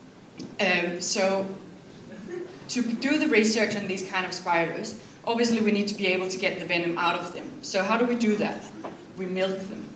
Um, so to do the research on these kind of spiders, obviously we need to be able to get the venom out of them. So how do we do that? We milk